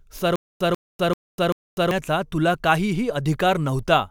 करण्याचा तुला काहीही अधिकार नव्हता.